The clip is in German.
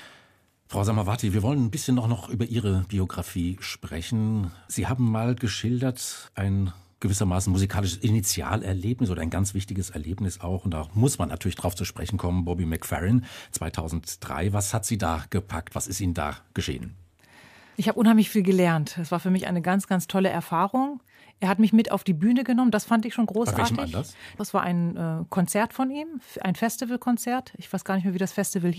Frau Samavati, wir wollen ein bisschen noch, noch über Ihre Biografie sprechen. Sie haben mal geschildert ein gewissermaßen musikalisches Initialerlebnis oder ein ganz wichtiges Erlebnis auch. Und da muss man natürlich drauf zu sprechen kommen, Bobby McFerrin 2003. Was hat Sie da gepackt? Was ist Ihnen da geschehen? Ich habe unheimlich viel gelernt. Es war für mich eine ganz, ganz tolle Erfahrung. Er hat mich mit auf die Bühne genommen. Das fand ich schon großartig. Bei Anlass? Das war ein äh, Konzert von ihm, ein Festivalkonzert. Ich weiß gar nicht mehr, wie das Festival